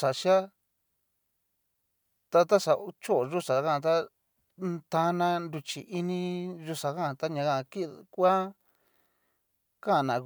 xiá tata xa chó yuxa jan tá tan'na nruchí ini yuxajan tá najan nguan kan'na